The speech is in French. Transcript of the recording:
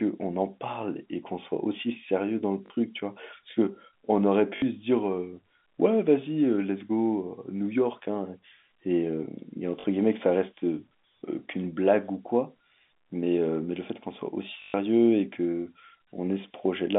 qu'on en parle et qu'on soit aussi sérieux dans le truc, tu vois, parce que on aurait pu se dire, euh, ouais, vas-y, euh, let's go, euh, New York, hein. Et, euh, et entre guillemets, que ça reste euh, qu'une blague ou quoi. Mais, euh, mais le fait qu'on soit aussi sérieux et que on ait ce projet-là